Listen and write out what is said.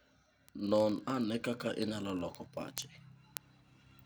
Non ane kaka inyalo loko pache.